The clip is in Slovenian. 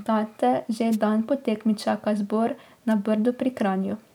reprezentante že dan po tekmi čaka zbor na Brdu pri Kranju ...